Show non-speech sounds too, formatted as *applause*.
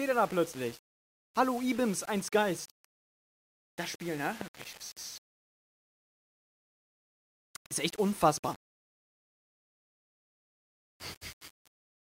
er da plötzlich. Hallo, Ibims, eins Geist. Das Spiel, ne? Okay, das ist... Ist echt unfassbar. *laughs*